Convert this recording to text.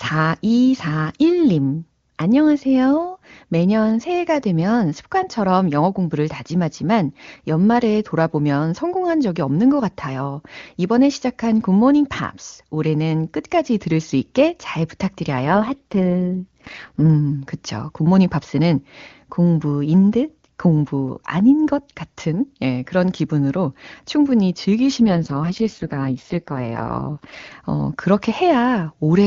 4241님. 안녕하세요. 매년 새해가 되면 습관처럼 영어 공부를 다짐하지만 연말에 돌아보면 성공한 적이 없는 것 같아요. 이번에 시작한 굿모닝 팝스. 올해는 끝까지 들을 수 있게 잘 부탁드려요. 하트. 음, 그쵸. 굿모닝 팝스는 공부인 듯 공부 아닌 것 같은 예, 그런 기분으로 충분히 즐기시면서 하실 수가 있을 거예요. 어, 그렇게 해야 오래